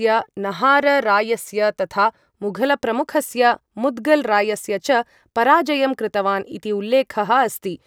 नाहररायस्य तथा मुघलप्रमुखस्य मुद्गल रायस्य च पराजयं कृतवान् इति उल्लेखः अस्ति,